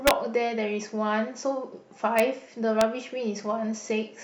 rock there there is one so five the rubbish bin is one six